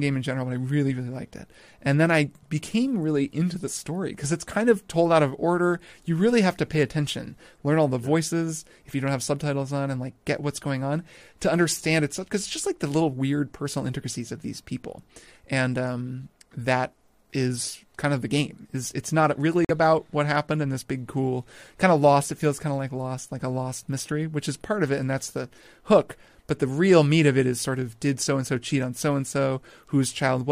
game in general, but I really, really liked it. And then I became really into the story because it's kind of told out of order. You really have to pay attention, learn all the voices if you don't have subtitles on, and like get what's going on to understand it. Because it's just like the little weird personal intricacies of these people, and um, that is kind of the game. Is it's not really about what happened in this big cool kind of lost. It feels kind of like lost, like a lost mystery, which is part of it, and that's the hook. But the real meat of it is sort of did so and so cheat on so and so? Whose child